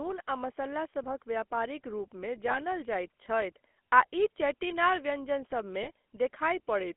नून आ मसल्ला सभक व्यापारीक रूपमे जानल जाइत छथि आ ई चेट्टीनाड व्यञ्जनसबमे देखाय पड़ैत